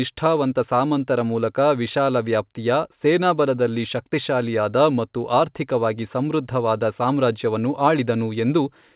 ನಿಷ್ಠಾವಂತ ಸಾಮಂತರ ಮೂಲಕ ವಿಶಾಲವ್ಯಾಪ್ತಿಯ, ಸೇನಾಬಲದಲ್ಲಿ ಶಕ್ತಿಶಾಲಿಯಾದ ಮತ್ತು ಆರ್ಥಿಕವಾಗಿ ಸಮೃದ್ಧವಾದ ಸಾಮ್ರಾಜ್ಯವನ್ನು ಆಳಿದನು ಎಂದು